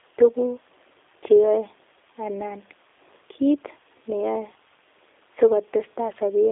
tuguk cheyoe anan kit neyoe sikotestaa sobet